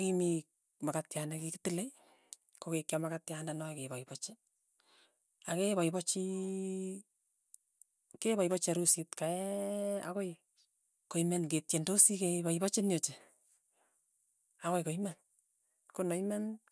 kokimii makatyat nekikitile, kokikiyam maktyandana akepaipachi, akepaipachii kepaipachi arusit keiiii akoi koimen ketyendosi kepaipachini ochei, akoi koimen, konaimen